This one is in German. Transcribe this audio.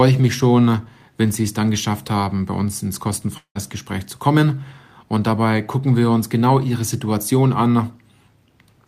ich mich schon, wenn sie es dann geschafft haben, bei uns ins kostenfreie Erstgespräch zu kommen. Und dabei gucken wir uns genau ihre Situation an.